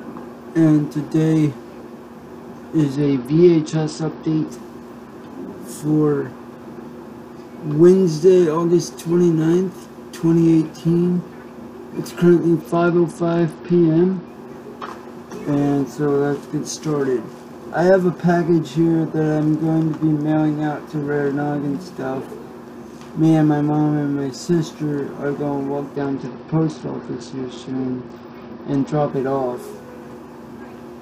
and today is a VHS update for Wednesday, August 29th, 2018. It's currently 5.05 p.m., and so let's get started. I have a package here that I'm going to be mailing out to Rare Noggin Stuff. Me and my mom and my sister are going to walk down to the post office here soon and drop it off